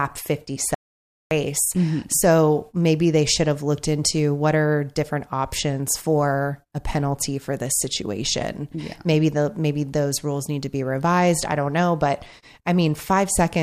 57 race. Mm-hmm. So maybe they should have looked into what are different options for a penalty for this situation. Yeah. Maybe the maybe those rules need to be revised. I don't know, but I mean 5 seconds